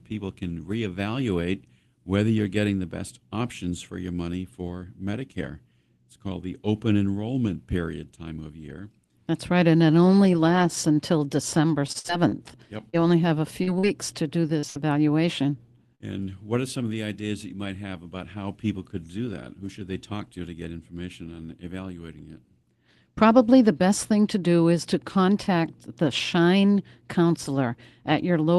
people can reevaluate whether you're getting the best options for your money for Medicare. It's called the open enrollment period time of year. That's right, and it only lasts until December 7th. Yep. You only have a few weeks to do this evaluation. And what are some of the ideas that you might have about how people could do that? Who should they talk to to get information on evaluating it? Probably the best thing to do is to contact the Shine counselor at your